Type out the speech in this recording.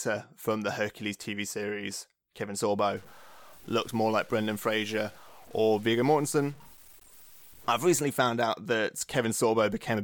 actor from the Hercules TV series, Kevin Sorbo, looked more like Brendan Fraser or Viggo Mortensen. I've recently found out that Kevin Sorbo became a